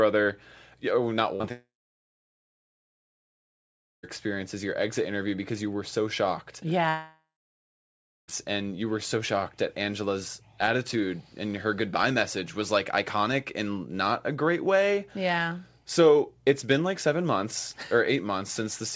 Brother oh, not one thing experience is your exit interview because you were so shocked yeah. and you were so shocked at Angela's attitude and her goodbye message was like iconic in not a great way. Yeah. So it's been like seven months or eight months since the